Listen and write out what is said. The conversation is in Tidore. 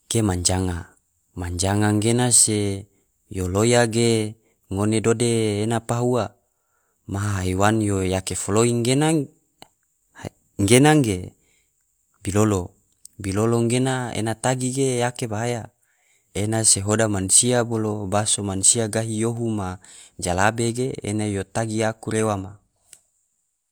ge manjanga, manjanga gena se yo loya ge ngone dode ena paha ua, maha haiwan yo yake foloi gena ge bilolo, bilolo gena ena tagi ge ena yake bahaya ena se hoda mansia bolo baso mansia gahi yohu ma jalabe ge ena yo tagi aku rewa ma.